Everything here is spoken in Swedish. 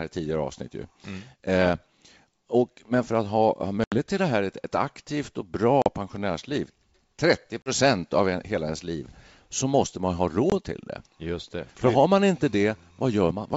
här i tidigare avsnitt. Ju. Mm. Eh, och, men för att ha, ha möjlighet till det här, ett, ett aktivt och bra pensionärsliv, 30 procent av en, hela ens liv, så måste man ha råd till det. Just det. För har man inte det, vad gör man? Vad